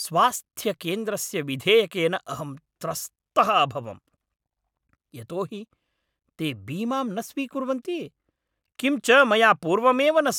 स्वास्थ्यकेन्द्रस्य विधेयकेन अहं त्रस्तः अभवम्। यतो हि ते बीमां न स्वीकुर्वन्ति । किं च मया पूर्वमेव न